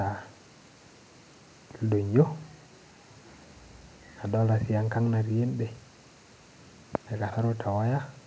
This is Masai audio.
ildonyio adolta sii enkang natii ende naikarraro tewaya